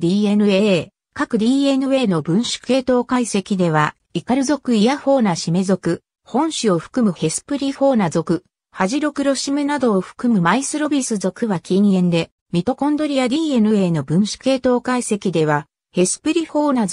DNA、各 DNA の分子系統解析では、イカル属イヤホーナシメ属、本種を含むヘスプリフォーナ属、ハジロクロシメなどを含むマイスロビス属は禁煙で、ミトコンドリア DNA の分子系統解析では、ヘスプリフォーナ